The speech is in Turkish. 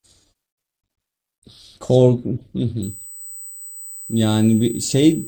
Kork yani bir şey